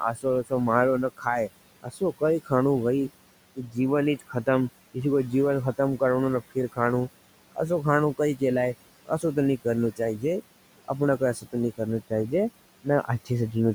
असो मारो न खाये असो कही खानों भै। कि जीवन इच खतम, किसी को जीवन खतम करो न फिर खानों असो खानों कही केलाई। असो तो नी करनो चाहिए। अपना को असो तो नी करनो चाहिए। न अच्छे से जीनो